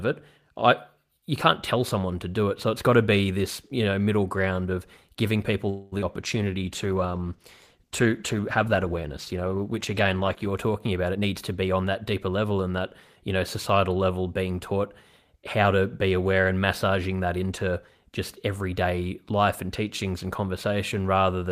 it, I you can't tell someone to do it. So it's got to be this you know middle ground of giving people the opportunity to um, to to have that awareness you know which again like you're talking about it needs to be on that deeper level and that you know societal level being taught how to be aware and massaging that into just everyday life and teachings and conversation rather